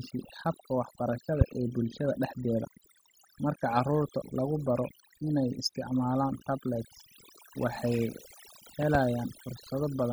habka waxbarashada ee bulshada dhexdeeda. Marka carruurta lagu baro inay isticmaalaan tablets, waxay helayaan fursado badan